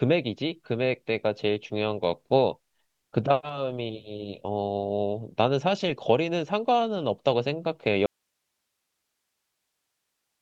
금액이지? 금액대가 제일 중요한 것 같고, 그 다음이, 어, 나는 사실 거리는 상관은 없다고 생각해.